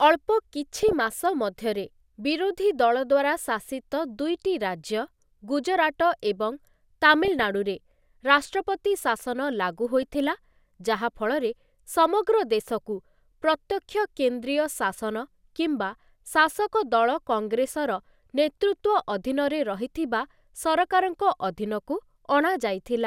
ଅଳ୍ପ କିଛି ମାସ ମଧ୍ୟରେ, ବିରୋଧୀ ଦଳ ଦ୍ଵାରା ଶାସିତ ଦୁଇଟି ରାଜ୍ୟ, ଗୁଜରାଟ ଏବଂ ତାମିଲନାଡ଼ୁରେ ରାଷ୍ଟ୍ରପତି ଶାସନ ଲାଗୁ ହୋଇଥିଲା, ଯାହା ଫଳରେ, ସମଗ୍ର ଦେଶକୁ ପ୍ରତ୍ୟକ୍ଷ କେନ୍ଦ୍ରୀୟ ଶାସନ କିମ୍ବା ଶାସକଦଳ କଂଗ୍ରେସର ନେତୃତ୍ୱ ଅଧୀନରେ ରହିଥିବା ସରକାରଙ୍କ ଅଧୀନକୁ ଅଣାଯାଇଥିଲା